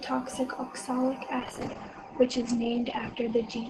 toxic oxalic acid, which is named after the